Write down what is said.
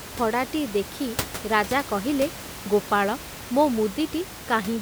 ଫଡ଼ାଟି ଦେଖି ରାଜା କହିଲେ, ଗୋପାଳ, ମୋ ମୁଦିଟି କାହିଁ